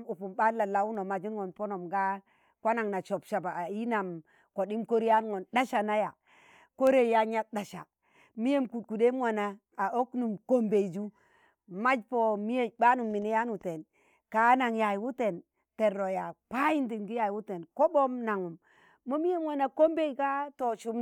upum ɓaan la'launo majuṇgọn pọnọm ga kwanaṇ na sup saba a ị nam koɗim koro yaangon ɗasa na ya korai yaan yaad ɗasa miyem kukuɗem wana a ọk num Gombe ju maj pọ miyei ɓạanụm mini yaan wụtẹn ka nan yaaz wụten tẹrrọ yaag payindi ngi yaaz wuten koɓom nangum mo miyem wana kombei ga to sumno